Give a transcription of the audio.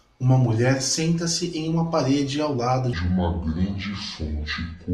Uma mulher senta-se em uma parede ao lado de uma grande fonte